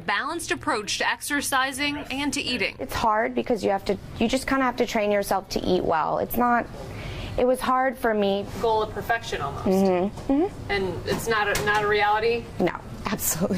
balanced approach to exercising and to eating. It's hard because you have to, you just kind of have to train yourself to eat well. It's not, it was hard for me. Goal of perfection almost. Mm -hmm. Mm -hmm. And it's not a, not a reality? No. Absolutely